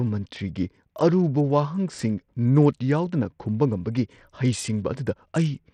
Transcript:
ꯃꯟꯇ꯭ꯔꯤꯒꯤ ꯑꯔꯨꯕ ꯋꯥꯍꯪꯁꯤꯡ ꯅꯣꯠ ꯌꯥꯎꯗꯅ ꯈꯨꯝꯕ ꯉꯝꯕꯒꯤ ꯍꯩꯁꯤꯡꯕ ꯑꯗꯨꯗ ꯑꯩ